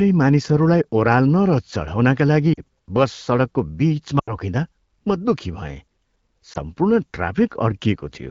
मानिसहरूलाई ओराल्न र चढाउनका लागि बस सडकको बिचमा रोकिँदा म दुखी भएँ। सम्पूर्ण ट्राफिक अड्किएको थियो।